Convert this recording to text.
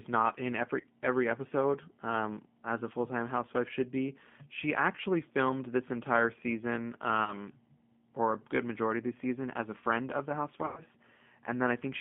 is not in every every episode um, as a full time housewife should be, she actually filmed this entire season, um, or a good majority of the season, as a friend of the housewives, and then I think she